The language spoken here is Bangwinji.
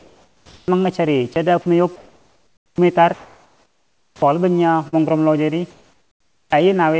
cho man ki chari cho da'a kume yobe kume tari chi kwaklibo nia mwegurom lochadi ayi nawi